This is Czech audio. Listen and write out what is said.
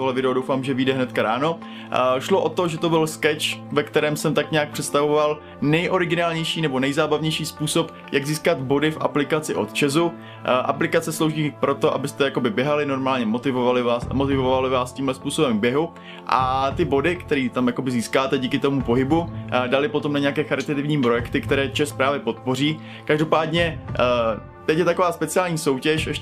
tohle video doufám, že vyjde hnedka ráno. Uh, šlo o to, že to byl sketch, ve kterém jsem tak nějak představoval nejoriginálnější nebo nejzábavnější způsob, jak získat body v aplikaci od čezu. Uh, eh, aplikace slouží proto, abyste jakoby běhali normálně, motivovali vás, motivovali vás tímhle způsobem běhu a ty body, které tam jakoby získáte díky tomu pohybu, dali potom na nějaké charitativní projekty, které Čes právě podpoří. Každý Každopádně, uh, teď je taková speciální soutěž ještě